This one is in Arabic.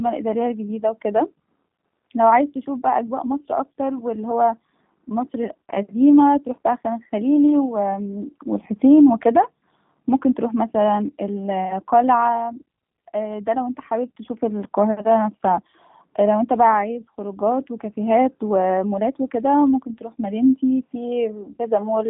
الإدارية الجديدة وكده لو عايز تشوف بقى أجواء مصر أكتر واللي هو مصر القديمة تروح بقى خان الخليلي و- والحسين وكده ممكن تروح مثلا القلعة آه، ده لو انت حابب تشوف القاهرة نفسها آه، لو انت بقى عايز خروجات وكافيهات ومولات وكده ممكن تروح مدينتي في كذا مول